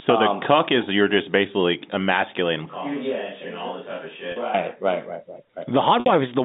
So the um, cuck is you're just basically emasculating calling yeah, a bitch exactly. and all this type of shit. Right, right, right, right. right. The hot wife is the